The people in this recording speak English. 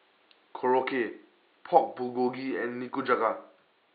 Korokke Pork Bulgogi and Nikujaga